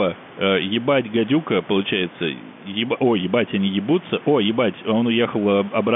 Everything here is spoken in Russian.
э, ебать гадюка, получается, еба... о, ебать они ебутся, о, ебать, а он уехал обратно,